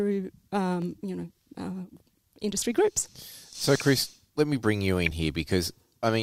through, um, you know, uh, industry groups. So Chris, let me bring you in here because I mean,